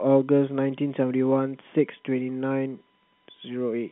August nineteen seventy one six twenty nine zero eight